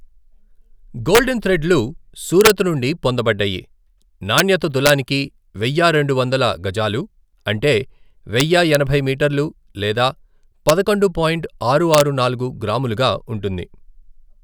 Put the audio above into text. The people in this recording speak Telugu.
గోల్డెన్ థ్రెడ్లు సూరత్ నుండి పొందబడ్డాయి, నాణ్యత తులానికి వెయ్యా రెండు వందల గజాలు అంటే వెయ్య ఎనభై మీటర్లు లేదా పదకొండు పాయింట్ ఆరు ఆరు నాలుగు గ్రాములుగా ఉంటుంది.